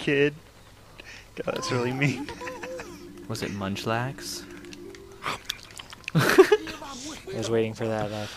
kid. God, that's really mean. Was it Munchlax? I was waiting for that uh,